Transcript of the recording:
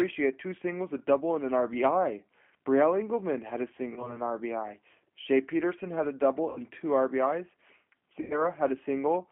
She had two singles, a double, and an RBI. Brielle Engelman had a single RBI. Shea Peterson had a double and two RBIs. Sierra had a single,